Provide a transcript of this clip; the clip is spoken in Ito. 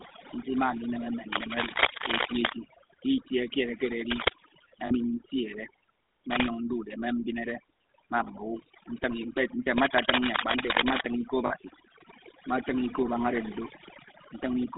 nsima ndinere owu ntin nte mma atin nne akpa nte ke matin iko Abasi matin iko abanade ndo. ntin iko